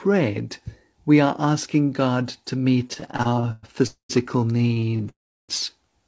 bread, we are asking God to meet our physical needs.